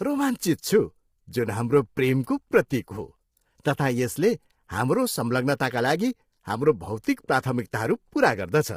रोमाञ्चित छु जुन हाम्रो प्रेमको प्रतीक हो तथा यसले हाम्रो सङ्लग्नताका लागि हाम्रो भौतिक प्राथमिकताहरू पुरा गर्दछ।